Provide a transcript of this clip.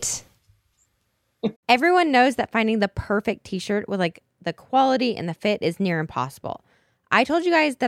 Everyone knows that finding the perfect t shirt with like the quality and the fit is near impossible. I told you guys that